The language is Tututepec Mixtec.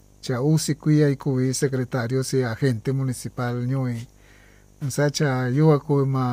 cha uxi kuia uvee, secretarió chí agente municipal yuu ñoí yuxachá ño'o akumá